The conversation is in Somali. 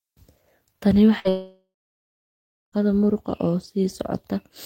Tani waxay shaqada muruqa oo sii socota.